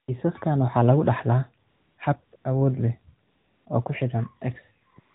Kiisaskan waxa lagu dhaxlaa hab awood leh oo ku xidhan X.